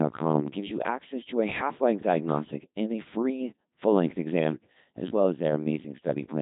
gives you access to a half length diagnostic and a free full length exam, as well as their amazing study planner